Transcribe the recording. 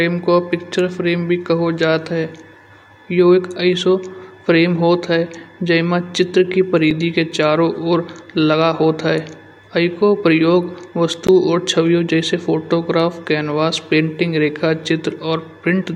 फ्रेम को picture frame भी कहो जात है यो एक ऐसो फ्रेम होत ह ज्यिमा चित्र की परिधि के चारों ओर लागा होता है। यिका प्रयोग वस्तु और छवियों जैसे फोटोग्राफ, कैनवास पेंटिंग, रेखाचित्र और प्रिंट